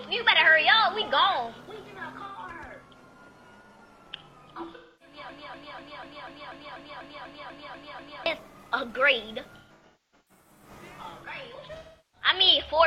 you better hurry up. We gone. Fifth uh, grade. I mean, fourth